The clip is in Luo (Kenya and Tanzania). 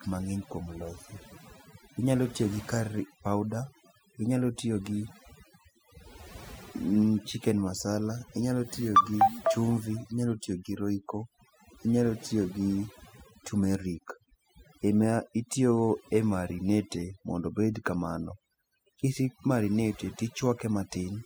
mang'eny kuom lose. Inyalo tiyo gi curry powder, inyalo tiyo gi chicken masala, inyalo tiyo gi chumvi, inyalo tiyo gi royco. Inyalo tiyo gi tumeric[s]. E ma itiyo go e marinate e mondo obed kamano. Kise marinate e tichwake matin.